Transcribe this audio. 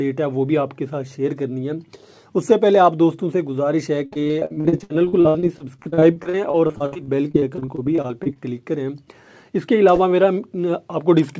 update है वो भी आपके साथ शेयर करनी है उससे पहले आप दोस्तों से गुजारिश है कि मेरे चैनल को लाजमी सब्सक्राइब करें और साथ ही बेल के आइकन को भी आल पे क्लिक करें इसके अलावा मेरा आपको डिस्क्रिप्शन